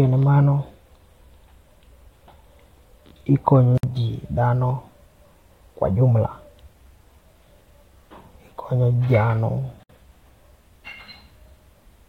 ne mano, ikonyo ji dhano kwa jumla, ikonyo jano